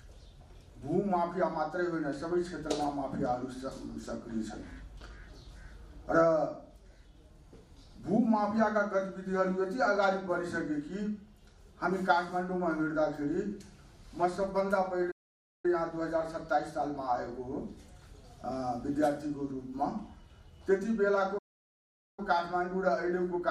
भूमाफिया मत हो सब क्षेत्र में मफिया सक्रिय रूमाफिया का गतिविधि ये अगड़ी बढ़ी सके कि हामी में हिँड्दाखेरि म सबभन्दा पहिले यहाँ दुई हजार साल में आएको हो विद्यार्थीको रूपमा त्यति बेलाको काठमाडौँ र अहिलेको